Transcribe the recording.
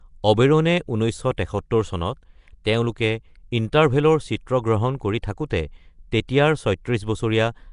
অবেৰনে ১৯৭৩ চনত তেওঁলোকে ইন্টাৰভেল-ৰ চিত্ৰগ্ৰহণ কৰি থাকোঁতে তেতিয়াৰ ৩৬ বছৰীয়া